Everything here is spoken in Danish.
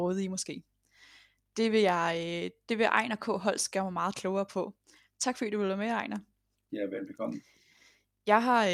grådige måske? Det vil, jeg, øh, det vil Ejner K. Holst gøre mig meget klogere på. Tak fordi du ville være med, Ejner. Ja, velbekomme. Jeg har,